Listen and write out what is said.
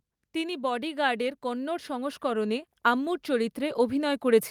তিনি বডিগার্ডের কন্নড় সংস্করণে আম্মুর চরিত্রে অভিনয় করেছিলেন।